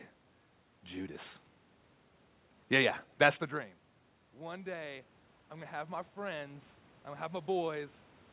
Judas. Yeah, yeah, that's the dream. One day, I'm going to have my friends, I'm going to have my boys,